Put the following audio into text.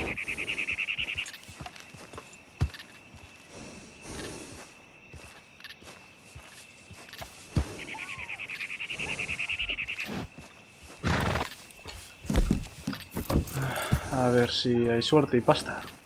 si hay suerte y pasta.